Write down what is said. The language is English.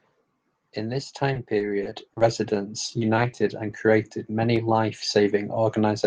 In this time period residents united and created many life-saving